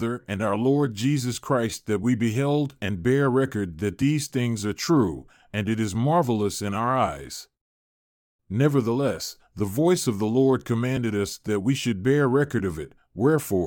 and our Lord Jesus Christ that we beheld and bear record that these things are true, and it is marvelous in our eyes. Nevertheless, the voice of the Lord commanded us that we should bear record of it, Wherefore,